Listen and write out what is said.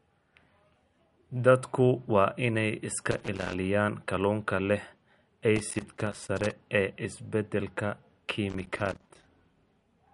Dadku waa inay iska ilaaliyaan kalluunka leh aysidhka sare ee isbeddelka kiimikaad.